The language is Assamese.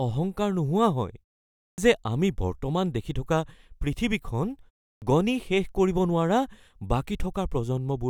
অহংকাৰ নোহোৱা হয় যে আমি বৰ্তমান দেখি থকা পৃথিৱীখন গণি শেষ কৰিব নোৱৰা বাকী থকা প্ৰজন্মবোৰেৰে